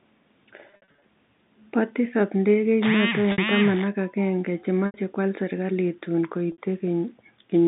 Pa tisaap ndegeit nootok eng' taman ak agenge chemechee kwaal serkaliit tuun koitee